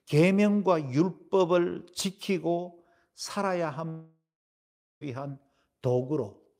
계명과 율법을 지키고 살아야 함을 위한 도구로